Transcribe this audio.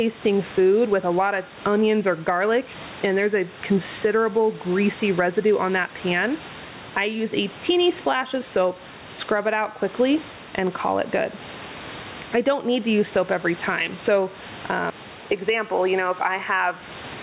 tasting food with a lot of onions or garlic and there's a considerable greasy residue on that pan, I use a teeny splash of soap, scrub it out quickly, and call it good. I don't need to use soap every time. So, um, example, you know, if I have